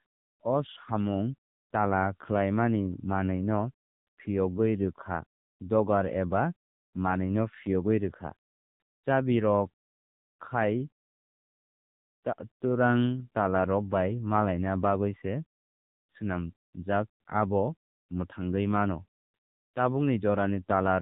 O samung tala khlaimani manwi no phiyogwi rwkha dugar eba manwi no phiyogwi rwkha. Chabi rok khai twrwang tala rok bai malaina bagwi se swnamjak abo mwthangwi mano. Tabukni jorani tala